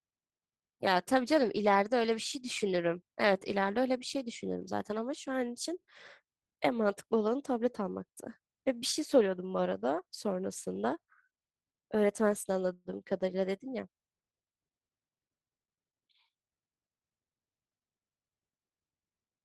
Ya tabii canım ileride öyle bir şey düşünürüm. Evet ileride öyle bir şey düşünürüm zaten ama şu an için en mantıklı olanı tablet almaktı. Ve bir şey soruyordum bu arada sonrasında. Öğretmensin anladığım kadarıyla dedin ya.